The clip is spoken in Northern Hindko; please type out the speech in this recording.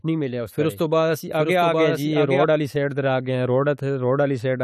نہیں ملے اس تڑے۔ پھر اس تو بعد اسی آگے آگئے ہیں جی، یہ روڈ والی سیڈ در آگئے ہیں، روڈ اتھے روڈ والی سیڈ